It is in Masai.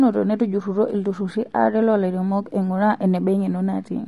netujurutuo iltururi are loolairemok eing'uraa eneba eng'eno natii.